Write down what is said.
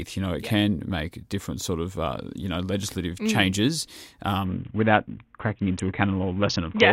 You know, it yeah. can make different sort of uh, you know legislative mm. changes um, without cracking into a canon law lesson. Of course,